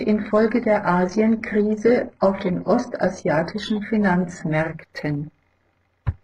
infolge der Asienkrise auf den ostasiatischen Finanzmärkten.